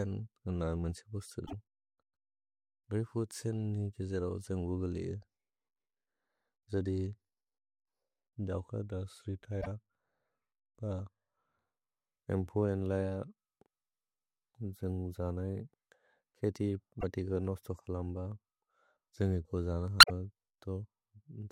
गनर् मन्क्सेपुस्तु इदुन्ग्। गरि food chain नि किजेरौ जेन्गुगलि ए जदि दव्क दस्रि तय क एम्पो एन्लय। जेन्ग् जनय् केति बति क नोस्तोक् हलम् ब जेन्ग् एको जन हनयुन्ग तो